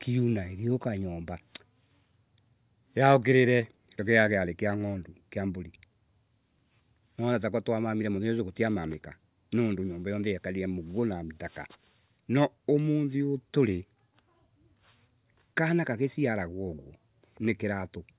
ikiuna igiuka nyomba, yaukirire kiagari kia mburi, nuurona twa twamamire muthonya ucio Gutiamamikia, nondu nyomba yothe yekorire mugo na ndaka. Umuthi uo turi, kana kakiciatagwa uguo, ni kiratu.